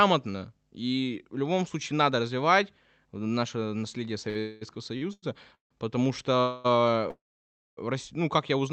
грамотно. И в любом случае надо развивать наше наследие Советского Союза, потому что, ну, как я